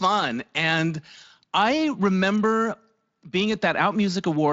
fun, and I remember being at that Out Music Award